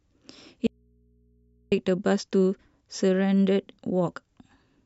it take the bus to Serenade Walk